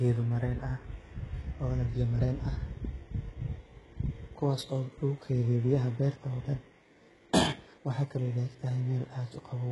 geeda mareen ah oona biyo mareen ah kuwas oo lugu kaydiyo biyaha beerta oo dhan. Waxaa kale ila egtahay meel aad uqabow